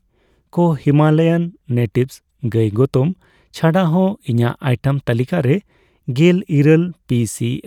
ᱠᱚ ᱦᱤᱢᱟᱞᱟᱭᱟᱱ ᱱᱮᱴᱤᱵᱷᱥ ᱜᱟᱹᱭ ᱜᱚᱛᱚᱢ ᱪᱷᱟᱰᱟ ᱦᱚ ᱤᱧᱟᱜ ᱟᱭᱴᱮᱢ ᱛᱟᱹᱞᱤᱠᱟ ᱨᱮ ᱜᱮᱞ ᱤᱨᱟᱹᱞ ᱯᱤᱹᱥᱤᱹᱮᱥ